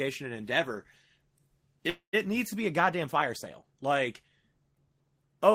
in Endeavor it needs to be a goddamn fire sale. Like,